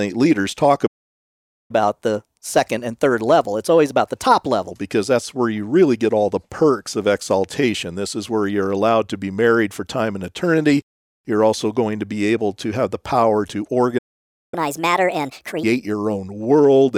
leaders talk about the second and third level. It's always about the top level because that's where you really get all the perks of exaltation. This is where you're allowed to be married for time and eternity. You're also going to be able to have the power to organize matter and create your own world